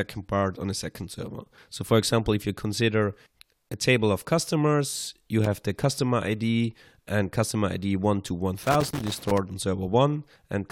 second part on a second server. So, for example, if you consider a table of customers. You have the customer ID and customer ID 1 to 1000 is stored on server 1, and